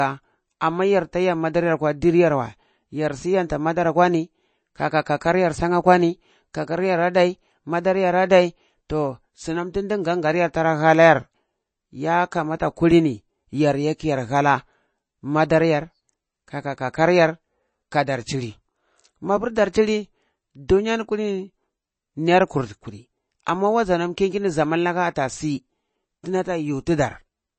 nga, amma yare ta yah madar ya kwa dir yarwai yarsi yanta madar akwa ni kaka kakaryar san akwani kakar yar radai madar yar adai toh sunanm tin ndi nganga yar tara ha layar, ya kamata kulini yarye kiyar hala madar yar ka kakar yar kadar chili, mapur dar chili dunya ni kulini niyar kur- kuri amma waza nam kinki ni zaman laka ata si tinata yu tidar